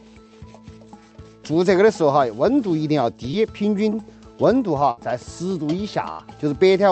做这个的时候哈，温度一定要低，平均温度哈在十度以下，就是白天和